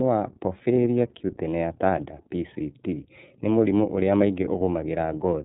wa Porphyria cutanea tarda (PCT) nĩ mũrimũ ũrĩa maingĩ ũgũmagĩra ngothi